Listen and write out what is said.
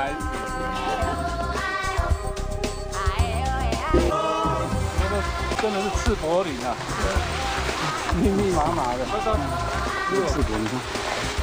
孩子。哎呦喂！那个真的是赤驼岭啊，密密麻麻的。快走！赤膊